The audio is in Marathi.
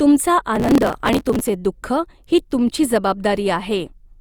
तुमचा आनंद आणि तुमचे दुखः ही तुमची जबाबदारी आहे.